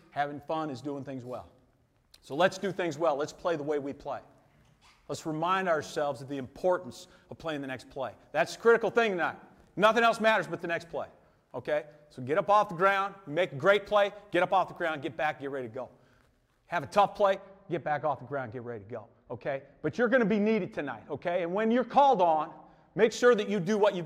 having fun is doing things well. So let's do things well. Let's play the way we play. Let's remind ourselves of the importance of playing the next play. That's a critical thing tonight. Nothing else matters but the next play. Okay? So get up off the ground, make a great play, get up off the ground, get back, get ready to go. Have a tough play, get back off the ground, get ready to go. Okay? But you're going to be needed tonight. Okay? And when you're called on, make sure that you do what you've